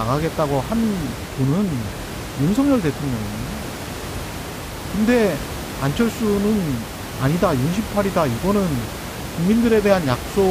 나가겠다고 한 분은 윤석열 대통령이에요. 근데 안철수는 아니다 윤심팔이다 이거는 국민들에 대한